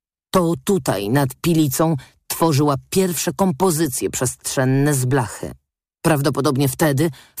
To tutaj, nad Pilicą, tworzyła pierwsze kompozycje przestrzenne z blachy. Prawdopodobnie wtedy,